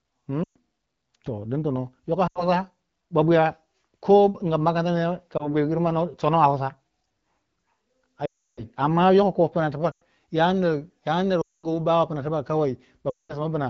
toh din tono hausa, babwiya ko babwiya girbu ne ka arr makaranta sono hausa ayocaki amma yoko ya ner wu bawo pna tibak ba sma bna